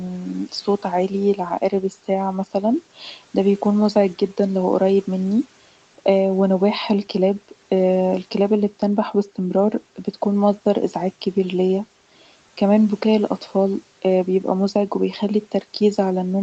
عن صوت عالي لعقارب الساعه مثلا ده بيكون مزعج جدا لو قريب مني، ونباح الكلاب، الكلاب اللي بتنبح بإستمرار بتكون مصدر ازعاج كبير ليا، كمان بكاء الاطفال بيبقي مزعج وبيخلي التركيز علي النوم